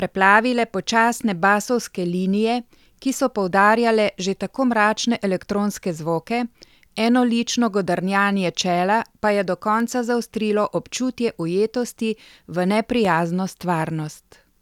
preplavile počasne basovske linije, ki so poudarjale že tako mračne elektronske zvoke, enolično godrnjanje čela pa je do konca zaostrilo občutje ujetosti v neprijazno stvarnost.